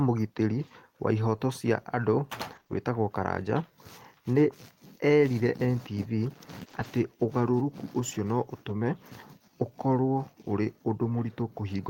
mũgitĩri wa ĩhooto cĩa andũ wĩtagwo Karanja, nĩ eerire NTV atĩ ũgarũrũku ũcio no ũtũme ũkorũo ũrĩ ũndũ mũritũ kũhingũra